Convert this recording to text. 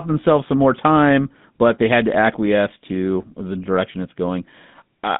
themselves some more time, but they had to acquiesce to the direction it's going.